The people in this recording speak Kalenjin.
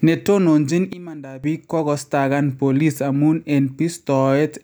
Netonoonchin imaandaab biik kokostaakan boliis amuun en bistoeet